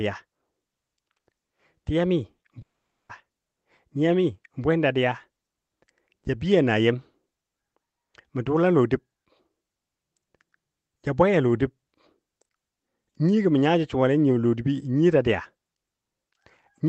tiyami nyiya bwen dadiya ja bəi a na yem mə dull a Lɔ dəb ja bwai a lɔ dəb, nyiyogɔ mə nya ja suwale a lɔ dəbbi nyiyo dadiya,